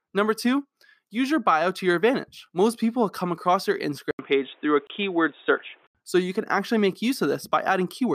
Number two, use your bio to your advantage. Most people come across your Instagram page through a keyword search, so you can actually make use of this by adding keywords